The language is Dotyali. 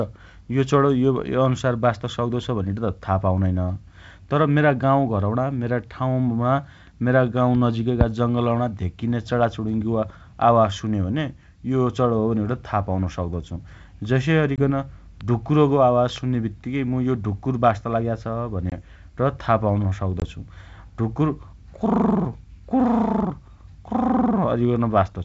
यो चणो यो यो अनुसार बास्त सक्तो छ भनीबट था पाउनैनन । तर, मेरा गाउँघरम्णा, मेरा ठाउँमा, मेरा गाउँ नजिकैका जङ्गलम्णा धेक्किने चणाचुणिङ्गीको आवाज सुन्यो भने यो चणो हो भनिबट था पाउन सक्तो छ । जसइ अरि ढुक्करको आवाज सुन्ने बित्तीकै मु यो ढुक्कुर बास्त लाग्या भनेर था पाउन सक्तो छु । ढुक्कुर कुर्रर्र कुर्रर्र कुर्रर्र अरिकन बास्तो